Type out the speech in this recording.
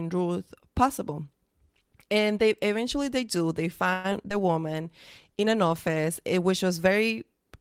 Ruth possible, and they eventually they do. They find the woman in an office, it, eh, which was very